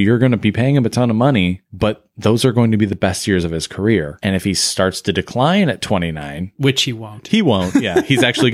you're going to be paying him a ton of money, but those are going to be the best years of his career. And if he starts to decline at 29, which he won't, he won't. Yeah. He's actually